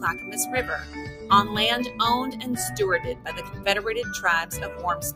Clackamas River on land owned and stewarded by the Confederated Tribes of Warm